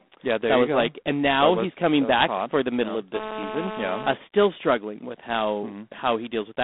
Yeah, there that was go. like, and now was, he's coming back for the middle yeah. of this season. Yeah, uh, still struggling with how mm-hmm. how he deals with